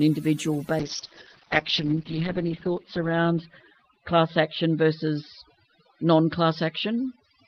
individual based action. Do you have any thoughts around class action versus non class action?